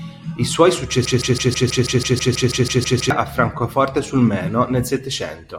I suoi successori a Francoforte sul Meno nel Settecento.